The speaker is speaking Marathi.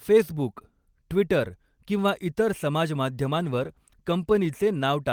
फेसबुक, ट्विटर किंवा इतर समाज माध्यमांवर कंपनीचे नाव